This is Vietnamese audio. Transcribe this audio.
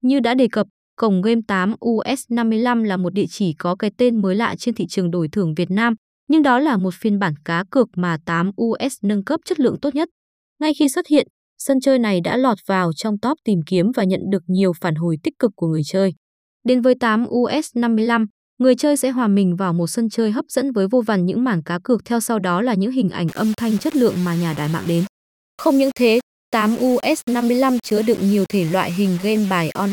Như đã đề cập, cổng game 8 US55 là một địa chỉ có cái tên mới lạ trên thị trường đổi thưởng Việt Nam, nhưng đó là một phiên bản cá cược mà 8 US nâng cấp chất lượng tốt nhất. Ngay khi xuất hiện, sân chơi này đã lọt vào trong top tìm kiếm và nhận được nhiều phản hồi tích cực của người chơi. Đến với 8 US55, người chơi sẽ hòa mình vào một sân chơi hấp dẫn với vô vàn những mảng cá cược theo sau đó là những hình ảnh âm thanh chất lượng mà nhà đài mạng đến. Không những thế, 8 US 55 chứa đựng nhiều thể loại hình game bài